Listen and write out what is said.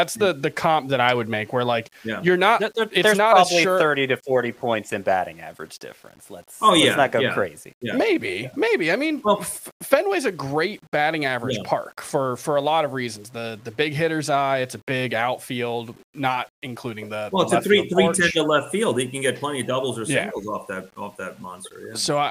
that's the the comp that I would make. Where like yeah. you're not. it's there's not probably sure... thirty to forty points in batting average difference. Let's oh yeah, let's not go yeah. crazy. Maybe maybe. I mean, well, Fenway's a great batting average park for for a lot of reasons. The the big hitter's eye. It's a big outfield, not including the. Well, the it's a three three ten to left field. He can get plenty of doubles or singles off that off that monster. So I,